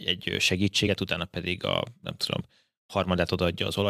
egy segítséget, utána pedig a, nem tudom, harmadát odaadja az